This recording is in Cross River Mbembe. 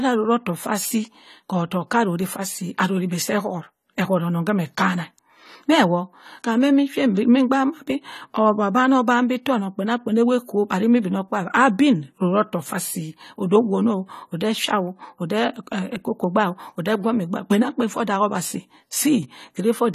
roh rohtohk fah si koh otohk ha rori fah si aro ori beh keh holt eholt onong kohmohkanah meh woh kam mimsi bam bi owoh abanoban bi tey onong kpenangkpen oweh koh ari mi igbimogkpaabi agbin roh rohtohk fah si odd oh wuno oddoh esha oh odden okoko bao odey egwomi baow kpenangkpen feh daho bah si, sih odey foh